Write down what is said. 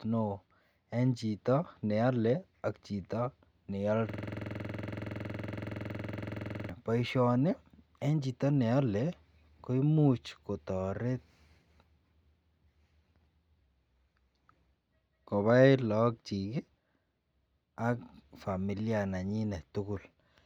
neon en Chito neyame Ane yaldo ako baishoni en Chito neyale koimuch kotaret ? Kobai logok chik AK familia chechiket tugul